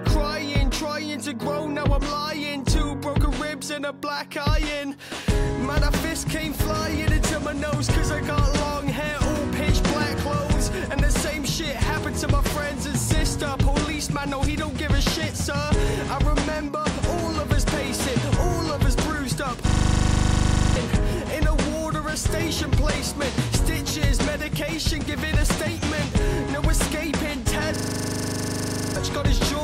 crying, trying to grow. Now I'm lying. Two broken ribs and a black iron. Man, a fist came flying into my nose cause I got long hair, all pitch black clothes. And the same shit happened to my friends and sister. Policeman, no, he don't give a shit, sir. I remember action, give it a statement. No escaping. Taz Lurch got his jaw